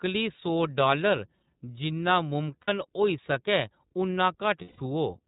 नकली सौ डालर जिन्ना मुमकन होई सकै उन्ना घट्ट छुहो।